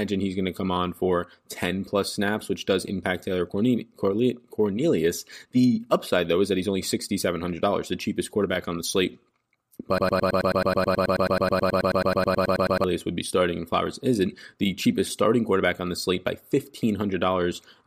he's going to come on for 10 plus snaps, which does impact Taylor Cornelius. The upside, though, is that he's only $6,700, the cheap cheapest quarterback on the slate by Cornelius would be starting and Flowers isn't, the cheapest starting quarterback on the slate by $1,500